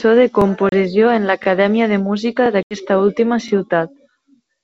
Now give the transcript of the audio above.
de composició en l'Acadèmia de Música d'aquesta última ciutat.